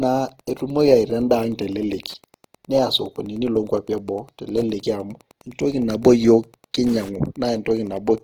naa etumoki awaita endaa ang teleleki. neya sokonini lookwapi ebo amu entoki nabo yiook kinyangu naa entoki nabo yiok